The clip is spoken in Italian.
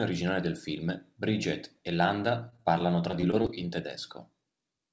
originale del film, Bridget e Landa parlano tra di loro in tedesco.